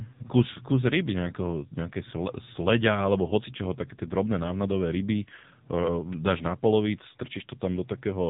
Kus, kus ryby, nejakého, nejaké sl- sledia alebo čoho, také tie drobné návnadové ryby, uh, dáš na polovic, strčíš to tam do takého,